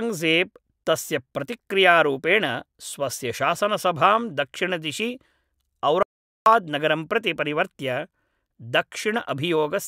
औरङ्ग्जेब् तस्य प्रतिक्रियारूपेण स्वस्य शासनसभां दक्षिणदिशि औरङ्गाबाद् नगरं प्रति परिवर्त्य दक्षिणअभियोगस्य